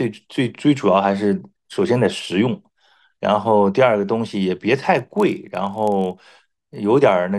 最最最主要还是首先得实用，然后第二个东西也别太贵，然后有点儿那